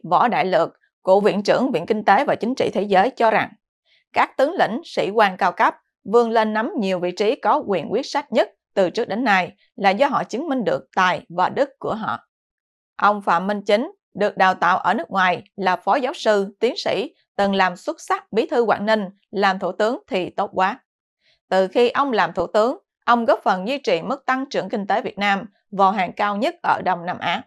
Võ Đại Lược, cựu Viện trưởng Viện Kinh tế và Chính trị Thế giới cho rằng, các tướng lĩnh sĩ quan cao cấp vươn lên nắm nhiều vị trí có quyền quyết sách nhất từ trước đến nay là do họ chứng minh được tài và đức của họ. Ông Phạm Minh Chính, được đào tạo ở nước ngoài là phó giáo sư, tiến sĩ, từng làm xuất sắc bí thư Quảng Ninh, làm thủ tướng thì tốt quá. Từ khi ông làm thủ tướng, ông góp phần duy trì mức tăng trưởng kinh tế Việt Nam vào hàng cao nhất ở Đông Nam Á.